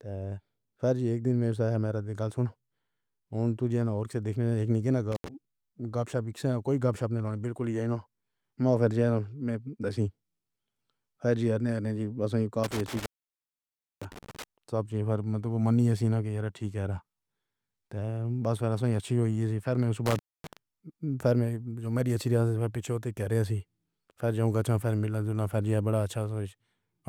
تے پھر اک دِن میں سہمے رہ دے گَل سُن۔ اُن تو جین اور سے دیکھنے اک نہ کو گپ شپ کوئی گپ شپ نہ بالکل اِینا معاف۔ میں دیسی فقیر نے۔ جی بس کافی حصہ زندہ مانی ہے نا کہ یار ٹھیک کہہ رہا۔ بس اچھی ہوئی سفارش۔ پھر میری اچھی ریاست پر چھوٹے کرے۔ ایسی فَرز کا سا فیملی جیسے وڈا اچھا